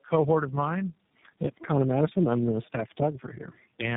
cohort of mine, Yep, Connor Madison. I'm the staff photographer here. And